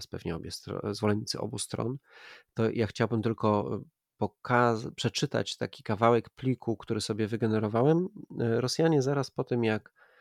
pewnie obie zwolennicy obu stron, to ja chciałbym tylko e, przeczytać taki kawałek pliku, który sobie wygenerowałem. E, Rosjanie zaraz po tym, jak